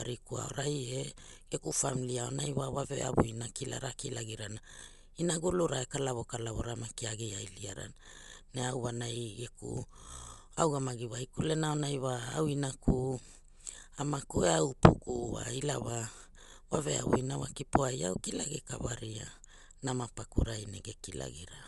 ariku aurai e geku famili aonai wa wa veavu inara kilara or kilagirana inagulura e kalavo kalavo ra maki a gia iligarana ne au wanai geku a ugamagi waikule aunai wa au inaku amaku eh au upuku wa ila wa, wa veavu ina wa kipo ai au kilagi kawaria nama pakurai ne ge kilagi rao.